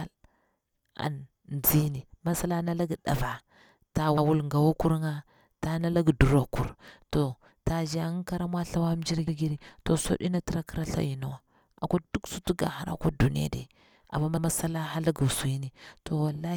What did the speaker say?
an tsini, mi sal a nalagi ɗiva, ta wul ngawakurnga ta nalagi dura kur, to ta zanga kara mwa thlawa mjirgiri, to swaɗina tira kiratha nyini wa, akwa duk suti ga hara akwa duniya dai, amma misal a hallagi suyini to wallahi